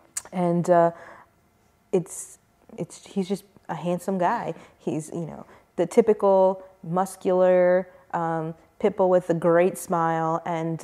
And uh, it's, it's, he's just a handsome guy. He's, you know, the typical muscular um, bull with a great smile. And